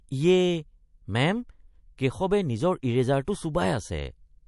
ইয়ে! মেম, কেশৱে নিজৰ ইৰেজাৰটো চোবাই আছে।